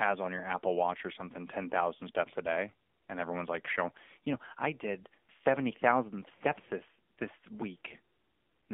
has on your Apple Watch or something ten thousand steps a day, and everyone's like showing, you know, I did seventy thousand steps this this week.